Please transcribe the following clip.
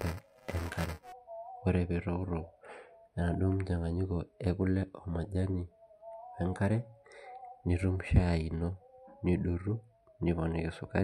enkare ore pitokitok enaduo muchanganiko ekule omajani wenkare nitum shai ino nidotu neponiki sukari